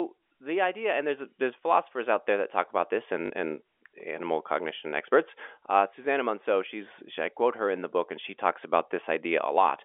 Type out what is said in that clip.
the idea, and there's there's philosophers out there that talk about this, and and animal cognition experts. Uh, Susana Monsó. she's she, I quote her in the book, and she talks about this idea a lot